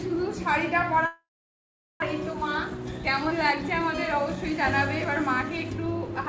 শাড়িটা পরা এই তো মা কেমন লাগছে আমাদের অবশ্যই জানাবে এবার মাকে একটু